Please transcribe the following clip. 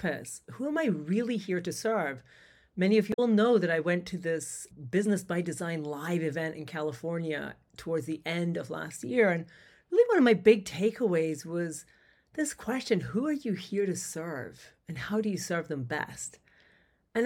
purpose? Who am I really here to serve? Many of will know that I went to this Business by Design live event in California towards the end of last year. And really, one of my big takeaways was this question who are you here to serve? And how do you serve them best? And